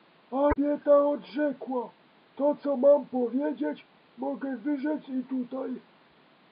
Ale kobieta odrzekła: „To, co mam powiedzieć, mogę wyrzec i tutaj”.